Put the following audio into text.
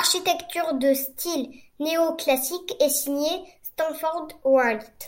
L'architecture, de style néoclassique, est signée Stanford White.